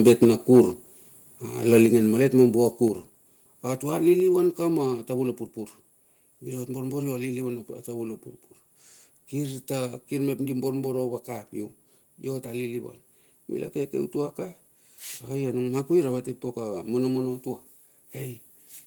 bet na kur. Alalingen malet ma bua kur, atua lilivan ka ma tavula purpur, dia ot borbor ia liulivan ma tavula purpur. Kirta. kir mep pi borbor ovaka piu, ia ot a lilivan. Ai milake ke utuaka. ai anung maku iravate pauk a monomono atua,